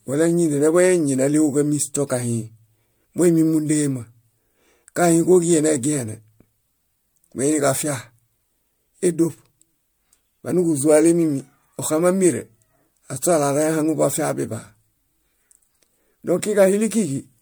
wala áñinźe naḃay áñi, náɭeġuġamis tokahĩĩ, moimi múndema. Kahĩĩ kóġie negiene: moiġafia édoṗ. Bániġuzualemími óxamamire, aśo alarehaŋubafia biḃa. Dõkiġahili kíġi,